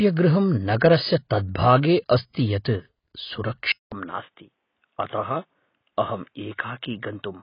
नाट्यगृहं नगरस्य तद्भागे अस्ति यत् सुरक्षितं नास्ति, अतः अहं एकाकी गन्तुम्